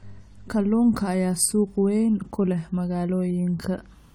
Kalluunka ayaa suuq weyn ku leh magaalooyinka.